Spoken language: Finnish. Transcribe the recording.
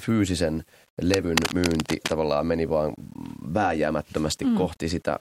fyysisen levyn myynti tavallaan meni vaan vääjäämättömästi mm. kohti sitä